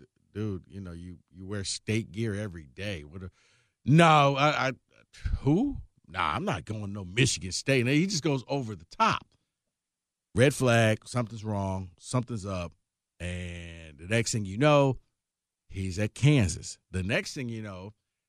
dude, you know, you you wear state gear every day. What? A, no, I, I who? Nah, I'm not going no Michigan State. And he just goes over the top. Red flag. Something's wrong. Something's up. And the next thing you know, he's at Kansas. The next thing you know,